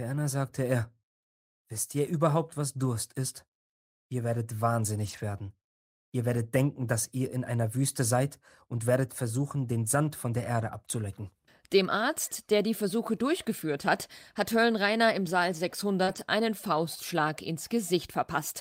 Ferner sagte er, wisst ihr überhaupt, was Durst ist? Ihr werdet wahnsinnig werden. Ihr werdet denken, dass ihr in einer Wüste seid und werdet versuchen, den Sand von der Erde abzulecken. Dem Arzt, der die Versuche durchgeführt hat, hat Höllenreiner im Saal 600 einen Faustschlag ins Gesicht verpasst,